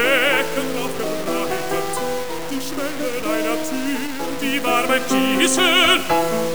Decke drauf gebreitet. Die Schwelle deiner Tür, die warmen Kissen,